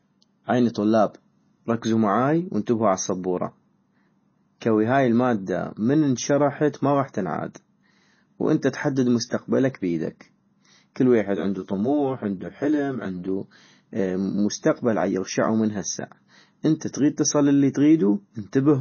عيني طلاب ، ركزو معاي وانتبهو عالصبورة - كوي هاي المادة من انشرحت ما تنعاد وانت تحدد مستقبلك بيدك - كل ويحد عندو طموح عندو حلم عندو مستقبل عيغشعو من هسع ، انت تغيد تصل للي تغيدو؟ انتبه